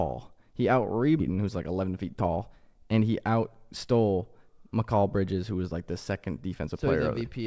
Paul. He out rebounded Ayton, who's like 11 feet tall, and he out stole Mikal Bridges, who was like the second defensive so player. So MVP